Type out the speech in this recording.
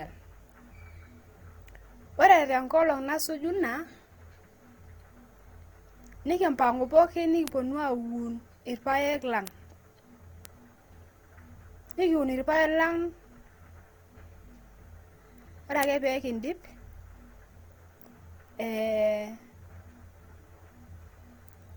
ore tenkolong' sasuju ina nikimpang'u pooki nikipuo aun ilpayek lang' nikiun ilpayek lang' ore ake pee kidip